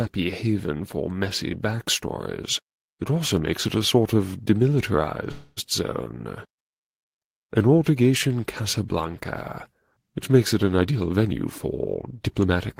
happy haven for messy backstories, it also makes it a sort of demilitarized zone. An Aldergation Casablanca, which makes it an ideal venue for diplomatically